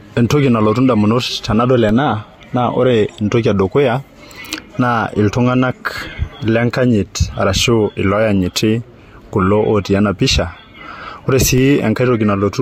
entoki nalotu ndamunot tanadol ena na ore Entoki edukuya na ltunganak lenkanyit oashu loanyiti kulo otii enapisha ore si enkae toki nalotu